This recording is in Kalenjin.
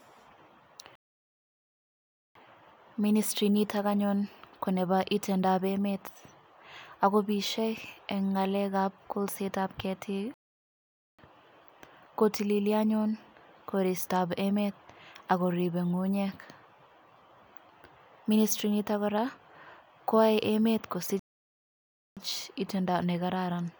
Ministirit niton konebo itondab emet akobishe en ng'alekab kolsetab ketik kotililii anyun koristab emet ak koribe ng'ung'unyek, ministriniton kora koyoe emet kosich itondo nekararan.